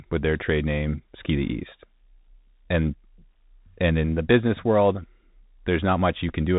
with their trade name Ski the East, and and in the business world, there's not much you can do